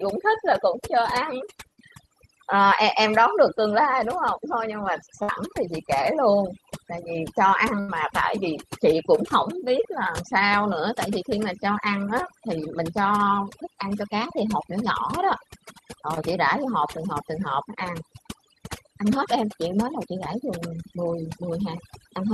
cũng thích là cũng cho ăn Ờ, em, em đoán được tương lai đúng không thôi nhưng mà sẵn thì chị kể luôn tại vì cho ăn mà tại vì chị cũng không biết làm sao nữa tại vì khi mà cho ăn á thì mình cho thức ăn cho cá thì hộp nhỏ nhỏ đó rồi chị rải vô hộp từng hộp từng hộp nó ăn ăn hết em chị mới đầu chị gãi chừng 10 mười hạt ăn